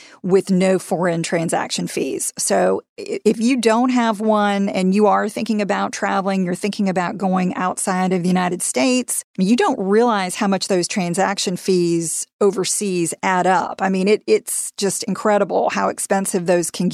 with no foreign transaction fees. So if you don't have one and you are thinking about traveling, you're thinking about going outside of the United States, you don't realize how much those transaction fees overseas add up. I mean, it, it's just incredible how expensive those can